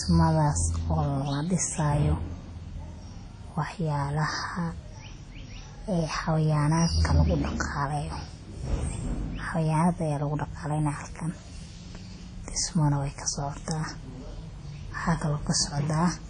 dismadas oo ladisayo waxyalaha ay hawayanadka lagudagaleyo, hawayanayka aya lagudaqaleyna halkan, dismo nah way kasocota hadana